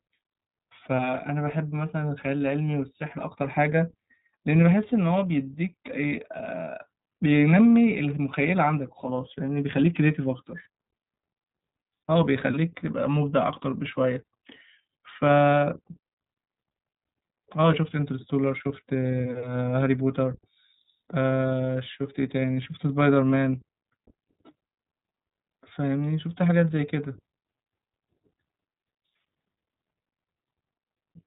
فأنا بحب مثلا الخيال العلمي والسحر أكتر حاجة لأن بحس إن هو بيديك إيه آه بينمي المخيلة عندك وخلاص فاهمني بيخليك كريتيف أكتر أه بيخليك تبقى مبدع أكتر بشوية فا أه شفت انترستولر شفت آه هاري بوتر آه شفت ايه تاني شفت سبايدر مان فاهمني شفت حاجات زي كده